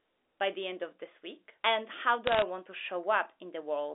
by the end of this week? And how do I want to show up in the world